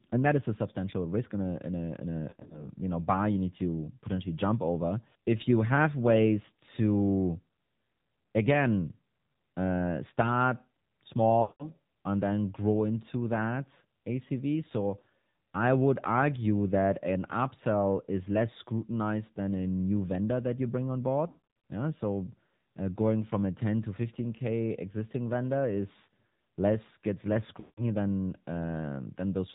and that is a substantial risk in a, in a in a in a you know bar you need to potentially jump over if you have ways to again uh, start small and then grow into that acv so i would argue that an upsell is less scrutinized than a new vendor that you bring on board yeah so uh, going from a 10 to 15k existing vendor is less gets less scrutiny than um, than those